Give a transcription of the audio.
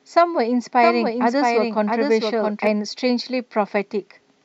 some were inspiring others were controversial and strangely prophetic